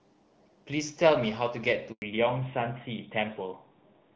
please tell me how to get to Leong San See Temple